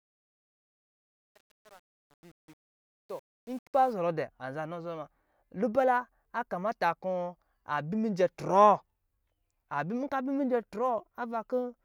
kamin kɔ̄ shiriya kɔ̄ ɔnɔ ba kwasa bli ba bɛ swara nda itsi, tɔ zɔrɔ dɛ anza nɔ zwa ma. Lubala a kamata kɔ̄ a bi mijɛ trɔɔ, a bi nka bi mijɛ trɔɔ avan kɔ̄